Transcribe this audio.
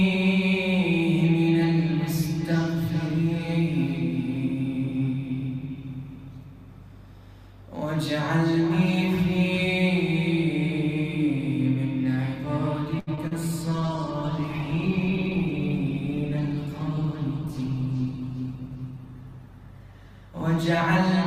من المستغفرين واجعلني فيه من عبادك الصالحين القانتين واجعلني